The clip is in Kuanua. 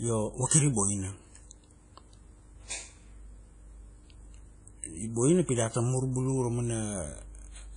Io, vakiri boina. I boina pi data mur bulu ra mana,